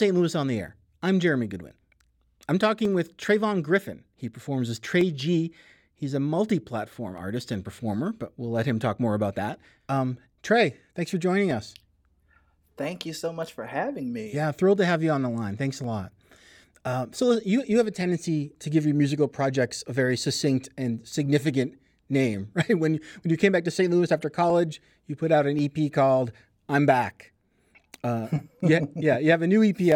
St. Louis on the Air. I'm Jeremy Goodwin. I'm talking with Trayvon Griffin. He performs as Trey G. He's a multi platform artist and performer, but we'll let him talk more about that. Um, Trey, thanks for joining us. Thank you so much for having me. Yeah, thrilled to have you on the line. Thanks a lot. Uh, so, you, you have a tendency to give your musical projects a very succinct and significant name, right? When, when you came back to St. Louis after college, you put out an EP called I'm Back uh, yeah, yeah. You have a new EP